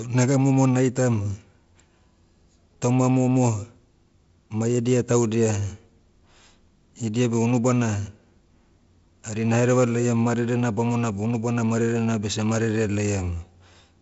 nega momo naitam, tauma momo, mai edia taudia, idia beh unubana, hari nahereva laiam marere bamona beh unubana marerena beh seh marere laiam.